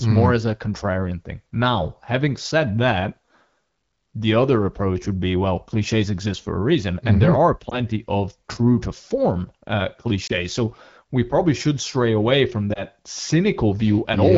mm. more as a contrarian thing. Now, having said that, the other approach would be well, cliches exist for a reason, and mm-hmm. there are plenty of true to form uh, cliches. So we probably should stray away from that cynical view at yeah. all